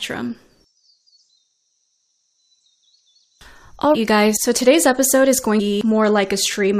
spectrum. All you guys. So today's episode is going be more like a stream